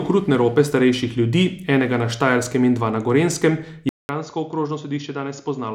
okrutne rope starejših ljudi, enega na Štajerskem in dva na Gorenjskem, je kranjsko okrožno sodišče danes spoznalo